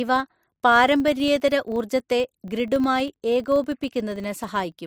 ഇവ പാരമ്പര്യേതരഊര്ജ്ജത്തെ ഗ്രിഡുമായിഏകോപിപ്പിക്കുന്നതിനു സഹായിക്കും.